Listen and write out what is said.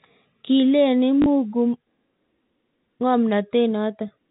kiileni mu ku ng'omnote noto